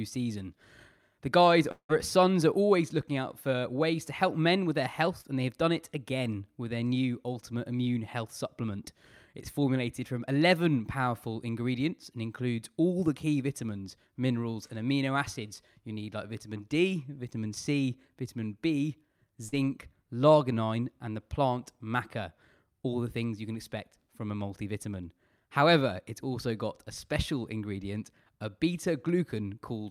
season. The guys over at Sons are always looking out for ways to help men with their health, and they have done it again with their new Ultimate Immune Health Supplement. It's formulated from 11 powerful ingredients and includes all the key vitamins, minerals, and amino acids you need, like vitamin D, vitamin C, vitamin B, zinc, L-arginine, and the plant maca. All the things you can expect from a multivitamin. However, it's also got a special ingredient, a beta glucan called